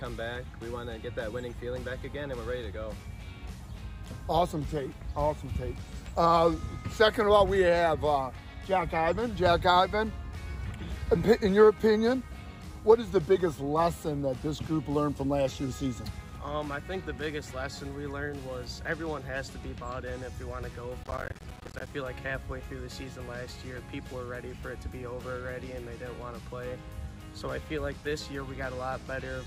come back. We want to get that winning feeling back again, and we're ready to go. Awesome Tate, awesome Tate. Uh, second of all, we have uh, Jack Ivan. Jack Ivan, in your opinion, what is the biggest lesson that this group learned from last year's season? Um, I think the biggest lesson we learned was everyone has to be bought in if we want to go far. Because I feel like halfway through the season last year, people were ready for it to be over already and they didn't want to play. So I feel like this year we got a lot better of